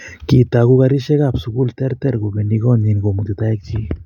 Kitoku karisiek ab sukul terter kobendi konyin komuti toek chik.